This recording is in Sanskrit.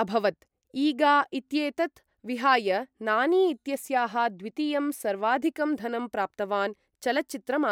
अभवत्, ईगा इत्येतत् विहाय नानी इत्यस्याः द्वितीयं सर्वाधिकं धनं प्राप्तवान् चलच्चित्रम्